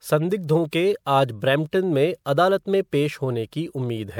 संदिग्धों के आज ब्रैम्पटन में अदालत में पेश होने की उम्मीद